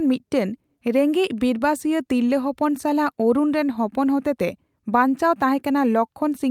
ᱢᱤᱴᱴᱮᱱ ᱨᱮᱸᱜᱮᱪ ᱵᱤᱨᱵᱟᱹᱥᱤᱭᱟ ᱛᱤᱨᱞᱟᱹ ᱦᱚᱯᱚᱱ ᱥᱟᱞᱟᱜ ᱚᱨᱩᱱ ᱨᱮᱱ ᱦᱚᱯᱚᱱ ᱦᱚᱛᱮᱛᱮ ᱵᱟᱧᱪᱟᱣ ᱛᱟᱸᱦᱮᱠᱟᱱᱟ ᱞᱚᱠᱠᱷᱚᱱ